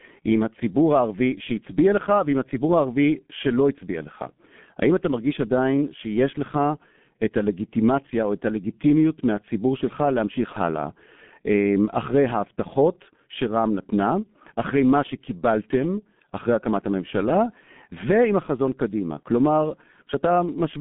עם הציבור הערבי שהצביע לך ועם הציבור הערבי שלא הצביע לך, האם אתה מרגיש עדיין שיש לך את הלגיטימציה או את הלגיטימיות מהציבור שלך להמשיך הלאה. אמ, אחרי ההבטחות שרע"מ נתנה, אחרי מה שקיבלתם, אחרי הקמת הממשלה, ועם החזון קדימה. כלומר, כשאתה משווה